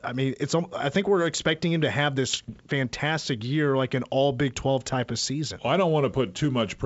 I mean it's um, I think we're expecting him to have this fantastic year like an all Big 12 type of season. Well, I don't want to put too much